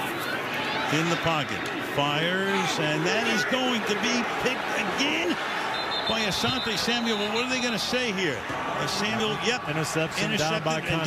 In the pocket. Fires. And that is going to be picked again by Asante Samuel. Well, what are they going to say here? Samuel, yep. intercepted down by and